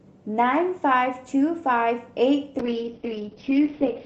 nine five two five eight three three two six